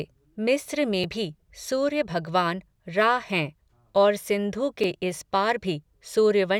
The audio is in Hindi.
मिस्र में भी, सूर्य भगवान, रा हैं, और सिंधु के इस पार भी, सूर्यवंशी